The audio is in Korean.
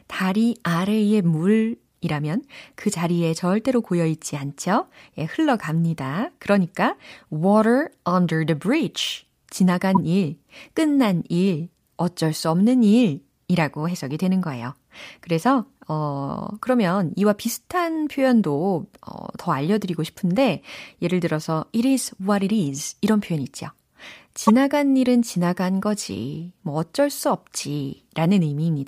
다리 아래의 물이라면 그 자리에 절대로 고여있지 않죠? 예, 흘러갑니다. 그러니까, water under the bridge. 지나간 일, 끝난 일, 어쩔 수 없는 일이라고 해석이 되는 거예요. 그래서 어 그러면 이와 비슷한 표현도 어, 더 알려드리고 싶은데 예를 들어서 it is what it is 이런 표현 있죠. 지나간 일은 지나간 거지 뭐 어쩔 수 없지라는 의미입니다.